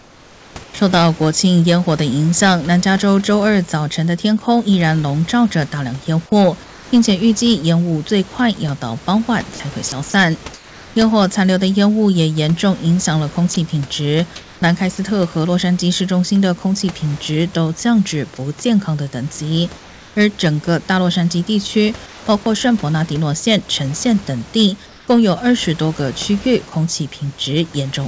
受到国庆烟火的影响，南加州周二早晨的天空依然笼罩着大量烟雾，并且预计烟雾最快要到傍晚才会消散。烟火残留的烟雾也严重影响了空气品质，南开斯特和洛杉矶市中心的空气品质都降至不健康的等级，而整个大洛杉矶地区，包括圣伯纳迪诺县、城县等地，共有二十多个区域空气品质严重